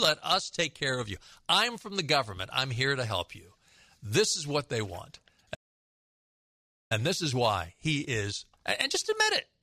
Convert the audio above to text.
let us take care of you. I'm from the government. I'm here to help you. This is what they want. And this is why he is, and just admit it.